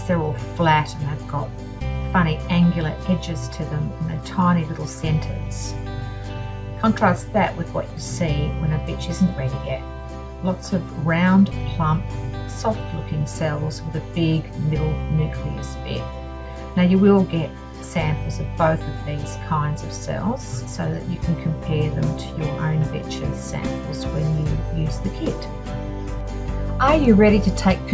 they're all flat and they've got funny angular edges to them and the tiny little centers. Contrast that with what you see when a bitch isn't ready yet. Lots of round, plump, soft looking cells with a big middle nucleus bit. Now you will get samples of both of these kinds of cells so that you can compare them to your own veterinary samples when you use the kit. Are you ready to take